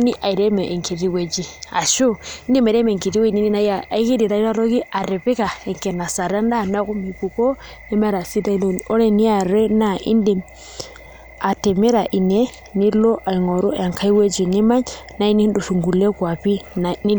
airemo enkiti weuji ashu iindim airemo enkiti wueji naai indima atipika enkinasata endaa neeku mipukoo, ore eniare naa iindim atimira ine nilo aing'oru enkae wueji nimany naa niindurr nkulie kuapik naai